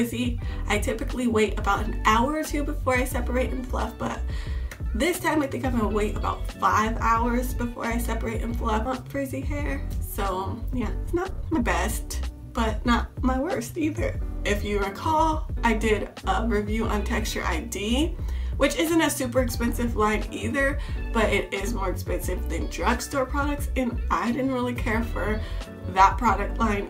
frizzy. I typically wait about an hour or two before I separate and fluff, but this time I think I'm gonna wait about five hours before I separate and fluff want frizzy hair. So yeah, it's not my best, but not my worst either. If you recall, I did a review on Texture ID, which isn't a super expensive line either, but it is more expensive than drugstore products, and I didn't really care for that product line